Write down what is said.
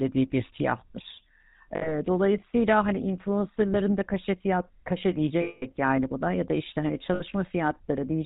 belirlediği bir fiyattır. E, dolayısıyla hani influencerların da kaşe fiyat kaşe diyeceksek yani bu da ya da işte hani çalışma fiyatları